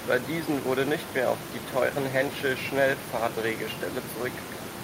Bei diesen wurde nicht mehr auf die teuren Henschel-Schnellfahrdrehgestelle zurückgegriffen.